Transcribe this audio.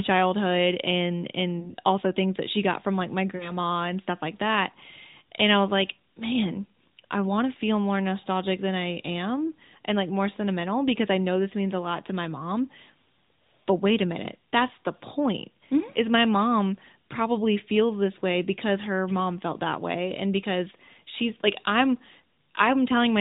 childhood and and also things that she got from like my grandma and stuff like that. And I was like, man, I want to feel more nostalgic than I am, and like more sentimental because I know this means a lot to my mom. But wait a minute, that's the point. Mm-hmm. Is my mom probably feels this way because her mom felt that way and because she's like I'm I'm telling